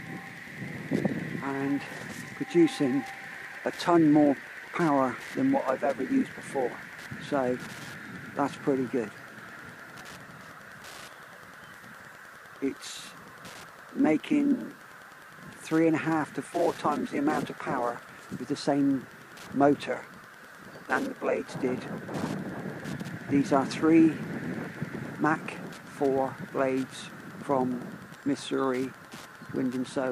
And producing a ton more power than what I've ever used before. So that's pretty good. It's making three and a half to four times the amount of power with the same motor than the blades did. These are three Mach 4 blades from Missouri Wind and Solar